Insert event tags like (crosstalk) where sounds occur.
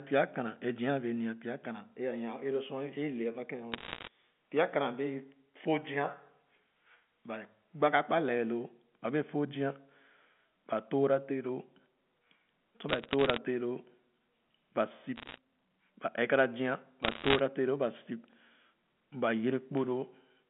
pia kan é zia a bee nyaa pya kana e nya loe sor a lee a ma kèn ama pya kana bee fo zia ba gbaa a kpa lee loo ba bee fo zia ba tora teh loo sor bae tora teh loo ba sip ba egara zia ba tora teh loo ba sip ba yere kpo, (noise) ser loo